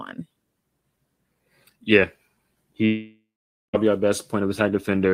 won. Yeah. He's probably our best point of attack defender.